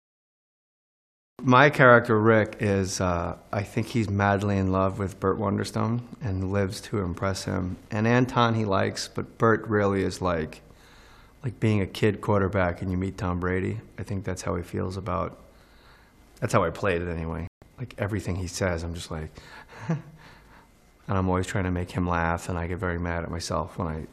My character, Rick, is uh, I think he's madly in love with Burt Wonderstone and lives to impress him. And Anton he likes, but Burt really is like, like being a kid quarterback and you meet Tom Brady. I think that's how he feels about, that's how I played it anyway. Like everything he says, I'm just like, and I'm always trying to make him laugh and I get very mad at myself when I